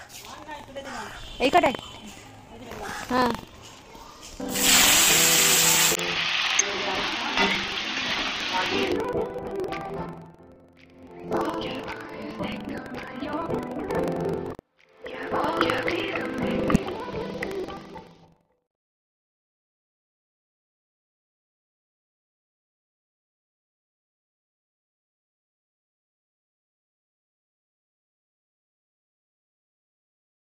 এই কটাই হ্যাঁ